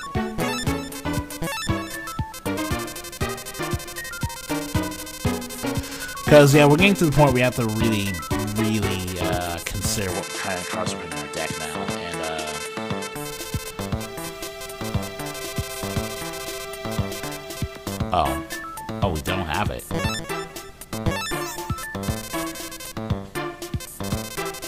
Because, yeah, we're getting to the point where we have to really, really uh, consider what kind of cards we're putting in our deck now. And, uh... Oh. Oh, we don't have it.